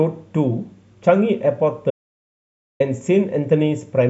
Road Two Changi Airport and Saint Anthony's Primary